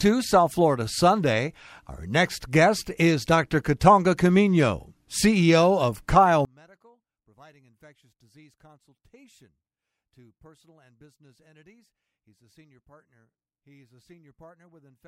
to South Florida Sunday. Our next guest is Dr. Katonga Camino, CEO of Kyle Medical, providing infectious disease consultation to personal and business entities. He's a senior partner. He is a senior partner with